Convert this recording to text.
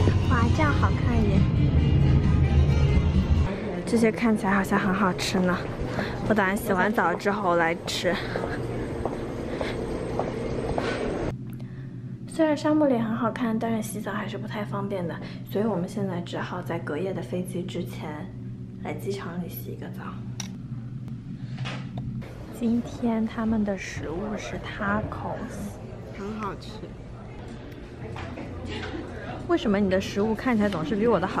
哇，这样好看耶！这些看起来好像很好吃呢，我打算洗完澡之后来吃。虽然沙漠里很好看，但是洗澡还是不太方便的，所以我们现在只好在隔夜的飞机之前。来机场里洗个澡。今天他们的食物是 tacos，很好吃。为什么你的食物看起来总是比我的好